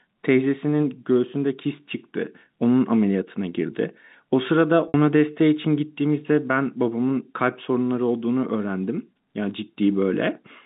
teyzesinin göğsünde kist çıktı. Onun ameliyatına girdi. O sırada ona desteği için gittiğimizde ben babamın kalp sorunları olduğunu öğrendim. Yani ciddi böyle.